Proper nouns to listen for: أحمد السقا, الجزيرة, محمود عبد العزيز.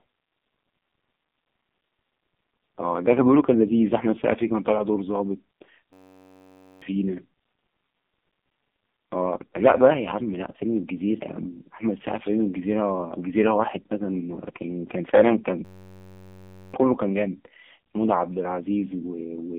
اه ده كان بيقولوا كان لذيذ احمد سقفي كان طالع دور ظابط سينا اه لا بقى يا عم لا فيلم الجزيرة يا عم أحمد السقا فيلم الجزيرة الجزيرة واحد ده كان كان كان فعلا كان كله كان جامد محمود عبد العزيز و-